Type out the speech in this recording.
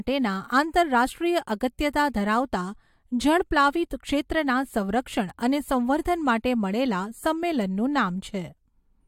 માટેના આંતરરાષ્ટ્રીય અગત્યતા ધરાવતા જળપ્લાવીત ક્ષેત્રના સંરક્ષણ અને સંવર્ધન માટે મળેલા સંમેલનનું નામ છે.